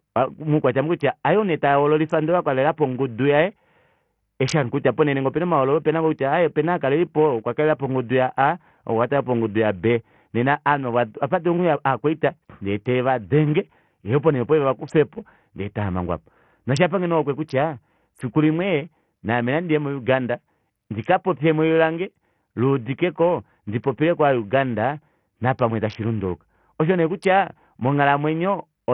Moukwatya ou kutya hayoou nee tahoololifa ile akalelapo ongudu yaye eshi kutya ponele ngenge opena omahooloo opena ngoo ovakalelipo okwakalelapo ongudu ya a ou okwa kalelapo ongudu ya b nene oanhu ovo ohapadulu okuuya ovakwaita ndee tevadenge ile ponele opo vevakufepo ndee tamangwapo noshapange nee ohokwe kutya efikulimwe ee naame nandiye mo uganda ndika popye ewilange luudikeko ndika popile ova uganda napamwe tashi lunduluka osho nee kutya monghalamwenyo